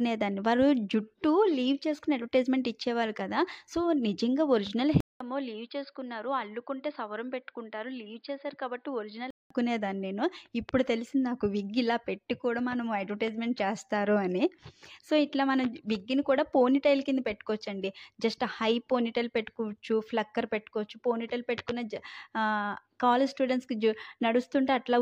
అనుకునేదాన్ని వారు జుట్టు లీవ్ చేసుకుని అడ్వర్టైజ్మెంట్ ఇచ్చేవారు కదా సో నిజంగా ఒరిజినల్ హెయిర్ అమ్మో లీవ్ చేసుకున్నారు అల్లుకుంటే సవరం పెట్టుకుంటారు లీవ్ చేశారు కాబట్టి ఒరిజినల్ అనుకునేదాన్ని నేను ఇప్పుడు తెలిసింది నాకు విగ్ ఇలా పెట్టి కూడా మనం అడ్వర్టైజ్మెంట్ చేస్తారు అని సో ఇట్లా మనం విగ్గిని కూడా పోనీటైల్ కింద పెట్టుకోవచ్చండి జస్ట్ హై పోనీటైల్ పెట్టుకోవచ్చు ఫ్లక్కర్ పెట్టుకోవచ్చు పోనీటైల్ పెట్టుకున్న కాలేజ్ స్టూడెంట్స్కి నడుస్తుంటే అట్లా